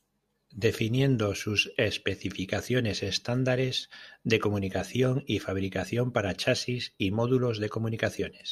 Definiendo sus especificaciones estándares de comunicación y fabricación para chasis y módulos de comunicaciones.